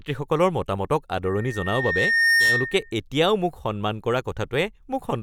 ছাত্ৰ-ছাত্ৰীসকলৰ মতামতক আদৰণি জনাওঁ বাবে তেওঁলোকে এতিয়াও মোক সন্মান কৰা কথাটোৱে মোক